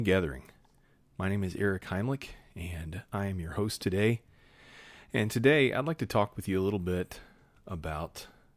and Gathering. My name is Eric Himelick, and I am your host today. And today I'd like to talk with you a little bit about